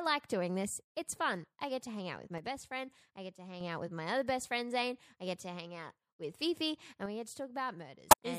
like doing this. It's fun. I get to hang out with my best friend. I get to hang out with my other best friend, Zane. I get to hang out with Fifi, and we get to talk about murders. Is